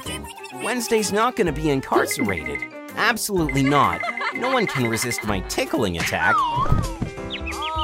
happen. Wednesday's not gonna be incarcerated. Absolutely not. No one can resist my tickling attack.